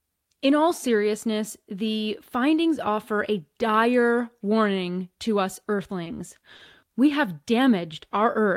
In all seriousness, the findings offer a dire warning to us Earthlings. We have damaged our Earth